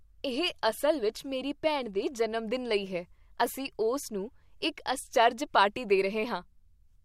ਇਹ ਅਸਲ ਵਿੱਚ ਮੇਰੀ ਭੈਣ ਦੇ ਜਨਮ ਦਿਨ ਲਈ ਹੈ। ਅਸੀਂ ਉਸ ਨੂੰ ਇੱਕ ਅਸਚਰਜ ਪਾਰਟੀ ਦੇ ਰਹੇ ਹਾਂ।